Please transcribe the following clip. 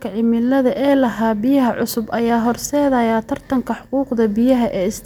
cimilada ee ilaha biyaha cusub ayaa horseedaya tartanka xuquuqda biyaha ee